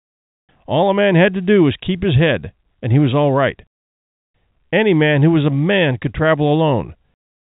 All a man had to do was keep his head, and he was all right. Any man who was a man could travel alone.